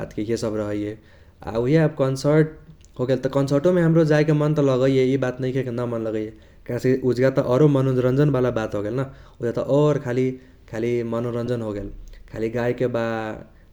बात कि हे सब रहैये। आ उहे आब कॉन्सर्ट होगेल त कॉन्सर्टोमे हमरो जाइके मन त लगैये इ बात त नाइखे कि मन न लगैये काहेसे उजगा त औरो मनोरंजनवाला बात होगेल न उजगा त और खाली खाली मनोरंजन होगेल खाली गाएके बा